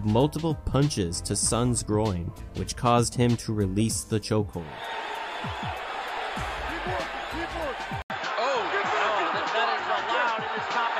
multiple punches to Son's groin, which caused him to release the chokehold.